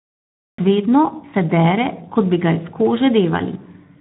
vedno, se dere, kot bi ga iz kože devali.